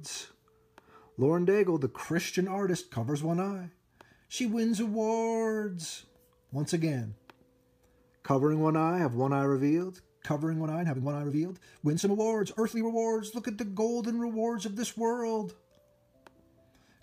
Lauren Daigle, the Christian artist, covers one eye. She wins awards. Once again, covering one eye, have one eye revealed covering one eye and having one eye revealed. Win some awards, earthly rewards. Look at the golden rewards of this world.